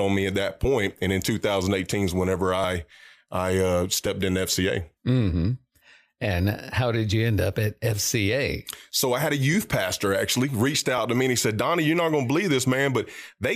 on me at that point. And in 2018 is whenever I, I uh, stepped into FCA. Mm-hmm. And how did you end up at FCA? So I had a youth pastor actually reached out to me and he said, Donny, you're not going to believe this, man, but they